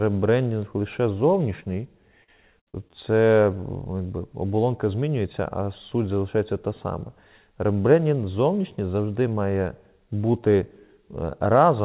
ребрендінг лише зовнішній, то це якби, оболонка змінюється, а суть залишається та сама. Ребрендінг зовнішній завжди має бути е, разом